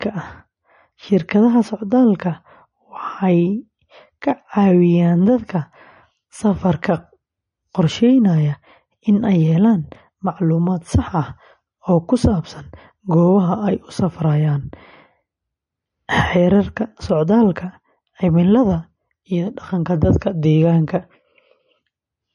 ah. Shirkadaha socdaalka waxay ka caawiyaan dadka safarka qorsheynaya in ay helaan macluumaad sax ah oo ku saabsan goobaha ay u safrayaan, xeerarka socdaalka, cimilada, iyo dhaqanka dadka deegaanka.